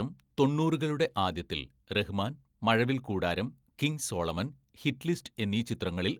തൊണ്ണൂറുകളുടെ ആദ്യത്തിൽ Rahman Mazhavilkoodaram, King Solomon, hit list എന്നീ ചിത്രങ്ങളിൽ